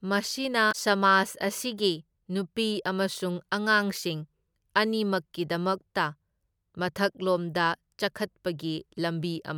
ꯃꯁꯤꯅ ꯁꯃꯥꯖ ꯑꯁꯤꯒꯤ ꯅꯨꯄꯤ ꯑꯃꯁꯨꯡ ꯑꯉꯥꯡꯁꯤꯡ ꯑꯅꯤꯃꯛꯀꯤꯗꯃꯛꯇ ꯃꯊꯛꯂꯣꯝꯗ ꯆꯈꯠꯄꯒꯤ ꯂꯝꯕꯤ